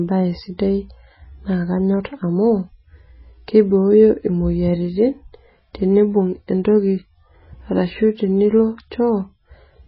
embae sidai nakanyor amuu keibooyo teneimbung entoki arashu teniroro shoo